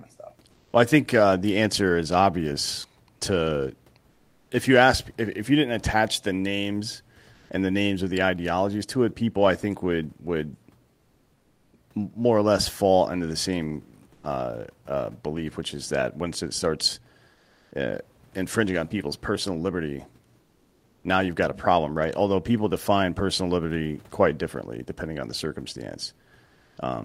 of well, I think uh, the answer is obvious. To if you ask, if, if you didn't attach the names and the names of the ideologies to it, people I think would would more or less fall under the same uh, uh, belief, which is that once it starts uh, infringing on people's personal liberty, now you've got a problem, right? Although people define personal liberty quite differently depending on the circumstance. Um,